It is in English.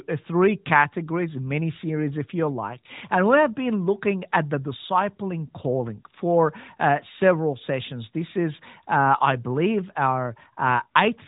uh, three categories, mini series, if you like. And we have been looking at the discipling calling for uh, several sessions. This is, uh, I believe, our uh, eighth